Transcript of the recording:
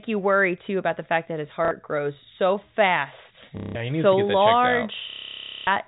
you worry too about the fact that his heart grows so fast, yeah, he needs so to get that large. Checked That